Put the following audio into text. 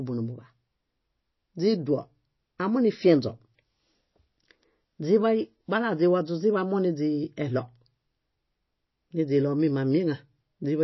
nimuḃaa. Źiduo aminifienźo, źiḃa bala źiwaźu, źiḃay moniźii eɭo. Niźiɭo mimamieŋa, źiḃa